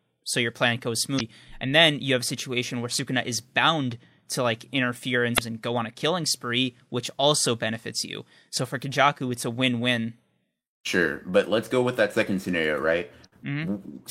so your plan goes smoothly, and then you have a situation where Sukuna is bound to like interfere in and go on a killing spree, which also benefits you. So for Kenjaku, it's a win-win. Sure, but let's go with that second scenario, right? Mm-hmm.